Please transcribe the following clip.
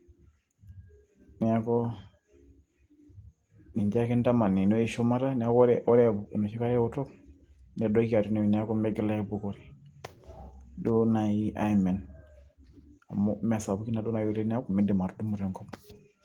neeku ninche ake intaman enewueji shumata neeku ore enoshi kata eoto nedoiki atua ine wueji neeku miigil aibukori duo naaji aimin amu mesapukin taaduo naaji oleng niaku miindim atudumu tenkop.